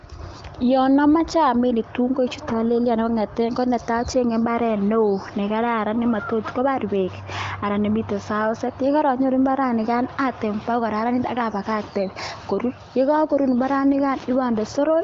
Yon amoche amin kitunguik chu tolelyon ko netai acheng'e mbaret neo nakararan nematot kobar beek ana nemiten saoset ,yekoronyoru mbaranikan atem ba koraranit akabakakte korur yekokorur mbaranikan abonde soroik